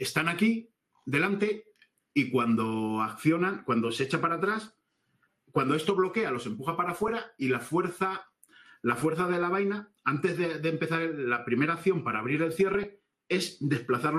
están aquí, delante, y cuando accionan, cuando se echa para atrás, cuando esto bloquea, los empuja para afuera y la fuerza, la fuerza de la vaina, antes de empezar la primera acción para abrir el cierre, es desplazar